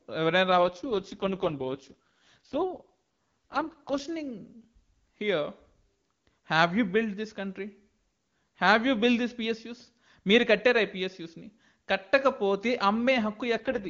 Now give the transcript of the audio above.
ఎవరైనా రావచ్చు వచ్చి కొనుక్కొని పోవచ్చు so I'm questioning here have you build this country have you build this PSUs మీరు కట్టారు ఈ పిఎస్యూస్ని కట్టకపోతే అమ్మే హక్కు ఎక్కడిది